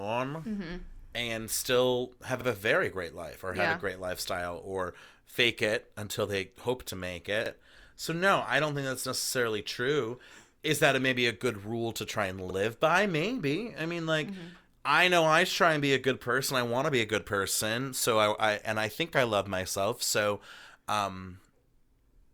don. Mm-hmm and still have a very great life or have yeah. a great lifestyle or fake it until they hope to make it. So no, I don't think that's necessarily true. Is that a, maybe a good rule to try and live by? Maybe. I mean, like, mm-hmm. I know I try and be a good person. I want to be a good person. So I, I and I think I love myself. So, um,